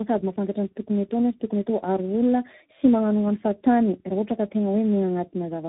sady mahafantatra ny tokony ataogny a sy tokony atao ary olona sy magnagnognagno fahatagny raha ohatra ka hoe miaigna agnaty